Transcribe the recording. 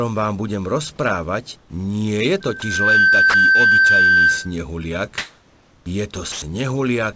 vám budem rozprávať, nie je totiž len taký obyčajný snehuliak, je to snehuliak,